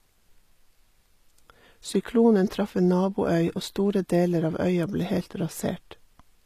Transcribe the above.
Syklonen traff en naboøy, og store deler av øya ble helt rasert.